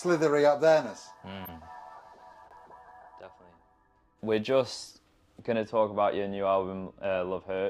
slithery up there-ness. Mm. Definitely. We're just going to talk about your new album, uh, Love